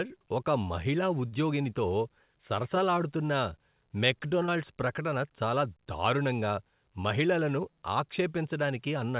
ఒక మహిళా ఉద్యోగినితో సరసాలాడుతున్న మెక్డొనాల్డ్స్ ప్రకటన చాలా దారుణంగా, మహిళలను ఆక్షేపించడానికి